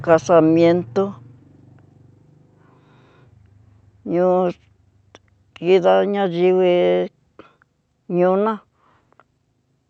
casamiento kida ñá nyivii ñoná,